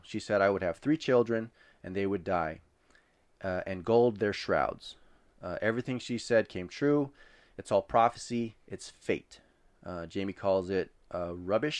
she said I would have three children and they would die, uh, and gold their shrouds. Uh, everything she said came true. It's all prophecy, it's fate. Uh, Jaime calls it uh, rubbish,